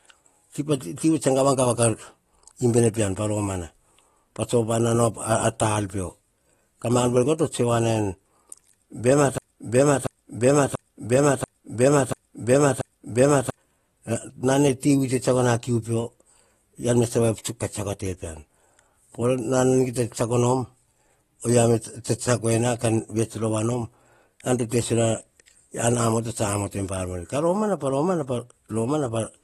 Ti vi tsa gava gava ka imbe pean, pa romana pats op ar pio, ka mar buar veri kora to tsue voana veni, baim Pa na ti vi tsiako na kiu pio, yian me sta op tsuk ka tsiako te pean. Pa nan kita tsiako nom, o yia me tsa tsiako na ka vets rova, yoan to te sision. na, ean amoto tsan amoto pa ar vi, ka pa romana pa romana, romana pa.